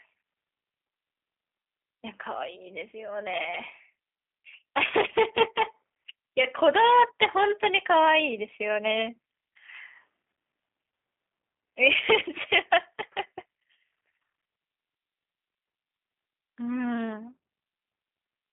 いや、可愛いですよね。いや、こだわって本当に可愛いですよね。めっちゃうん。